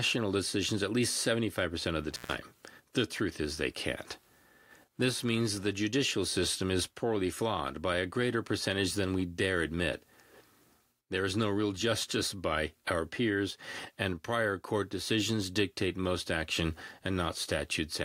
rational decisions at least 75% of the time? The truth is they can't. This means the judicial system is poorly flawed by a greater percentage than we dare admit. There is no real justice by our peers, and prior court decisions dictate most action and not statutes